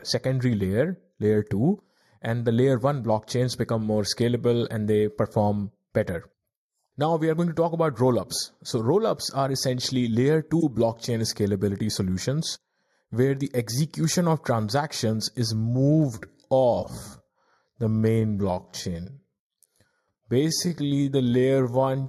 secondary layer, layer 2, and the layer 1 blockchains become more scalable and they perform better. Now we are going to talk about rollups. So rollups are essentially layer 2 blockchain scalability solutions where the execution of transactions is moved off the main blockchain. Basically, the layer 1